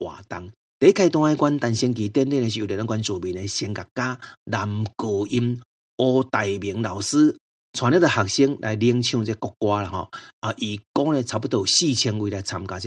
活动。第开段的元旦升旗典礼呢，是有咱关注面的声乐家南高音吴大明老师，传了的学生来领唱这国歌了吼，啊，一共呢差不多四千位来参加这